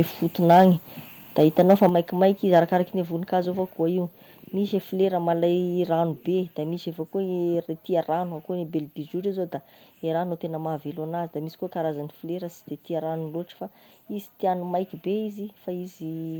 fotogn'agny, da hitanao fa maikimaiky izy, arakaraky gne voninkazo avao koa io, misy e flera malay rano be, de misy avao koa gne tia rano, akoa gne belle de jour e rano e tena mahavelo anazy, de misy koa karazany flera sy de tia rano loatry fa izy tiagny maiky be izy, fa izy